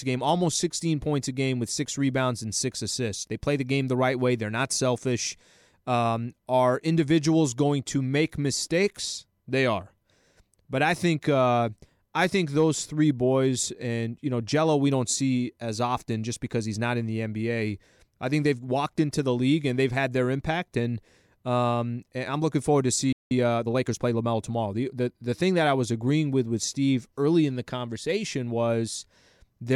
a game, almost 16 points a game with six rebounds and six assists. They play the game the right way. They're not selfish. Um, are individuals going to make mistakes? They are. But I think uh, I think those three boys and you know Jello we don't see as often just because he's not in the NBA. I think they've walked into the league and they've had their impact and um, and I'm looking forward to see uh, the Lakers play Lamelo tomorrow. The, the the thing that I was agreeing with with Steve early in the conversation was there